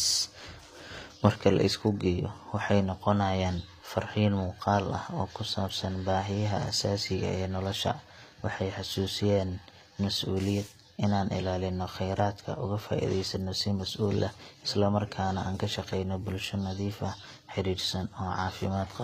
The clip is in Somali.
marka la isku geeyo, waxay noqonayaan farriin muuqaal ah oo ku saabsan baahiyaha aasaasiga ah ee nolosha. Waxay xasuusinayaan mas’uuliyad: inaan ilaalinno kheyraadka, uga faa’iideysanno si mas’uul ah, isla markaana aan ka shaqeyno bulsho nadiif ah, xiriirsan, oo caafimaad